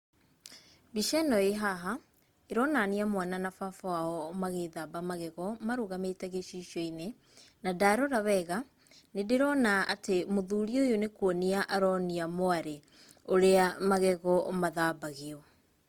Mbica ĩno ĩ haha, ĩronania mwana na baba wao magĩthamba magego marũgamĩte gĩcicio-inĩ, na ndarora wega nĩ ndĩrona atĩ mũthuri ũyũ nĩ kwonia aronia mwarĩ ũrĩa magego mathambagio.